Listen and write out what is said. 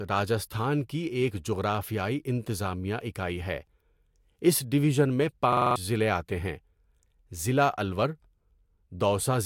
راجستھان کی ایک جغرافیائی انتظامیہ اکائی ہے اس ڈویزن میں ۵ ضلعے آتے ہیں؛ ضلع الور، دوسہ